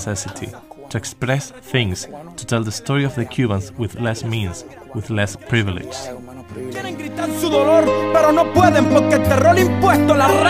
necessity, to express things, to tell the story of the Cubans with less means, with less privilege. Quieren gritar su dolor, pero no pueden porque el terror impuesto le